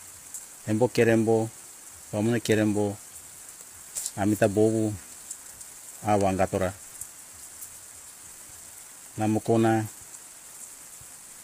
embo kerembo pamone kerembo amita bowu awa angatora namo kona